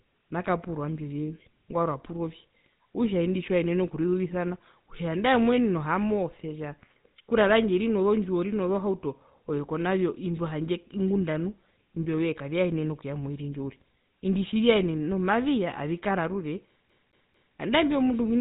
makapurwa imbio vye uriri ingo warjwe apurwa ovye okutja indi tjiwaenene okurizuvisa nao kutja nandae moenene ohaama otja ekura randje rino zondjiwo rinozohauto ove konayo ingunda nu handje imbio vyoye kaviyaenena okuya moiri ndjo uriri indi tjivyaenene noho maviya avikara orure andae imbio vyomundu ngwina